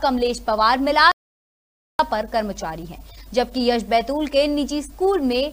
कमलेश पवार मिलानपुर पर कर्मचारी हैं, जबकि यश बैतूल के निजी स्कूल में